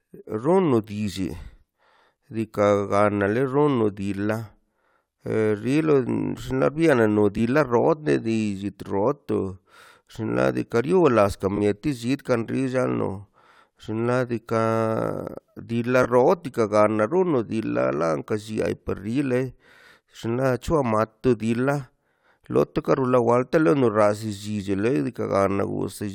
runno dillꞌ diikaꞌ gonalə ronno dii ḻa e rilo xnaꞌ bia ano dii ḻa roode dii roto xin ḻa dekaꞌ rio las kaminəts llid kan xixs llano xin ḻa diikaa dii ḻa rootikaꞌ garna ruuno dii ḻa ḻa kan llia parrile xnaꞌ choamatu dila loteka rula walte ḻa no rrasillilli ḻe diikaꞌ ganna wasillilli